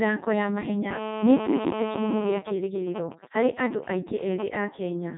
mĩthako ya mahenya nĩ ĩtuĩkĩte kĩhumo kĩa kĩĩrĩgĩrĩro harĩ andũ aingĩ ethĩ a Kenya.